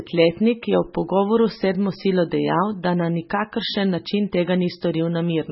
je ob pogovoru s sedmo silo dejal, da na nikakršen način tega ni storil namerno.